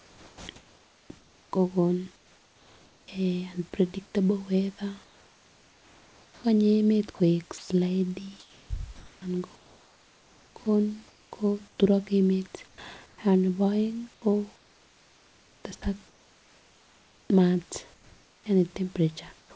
kokon eeh predictable weather kokonye emet koik slightly anan ko koon koturok emet. Nebo eng ko kotesak mat Yani temperature